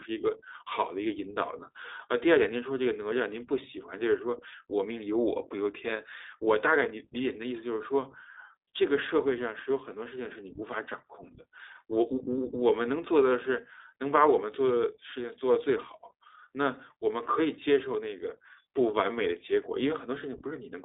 是一个好的一个引导呢？啊，第二点，您说这个哪吒您不喜欢，就是说我命由我不由天，我大概理理解您的意思就是说，这个社会上是有很多事情是你无法掌控的，我我我我们能做的是能把我们做的事情做到最好。那我们可以接受那个不完美的结果，因为很多事情不是你能